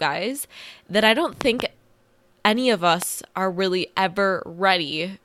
guys, that I don't think any of us are really ever ready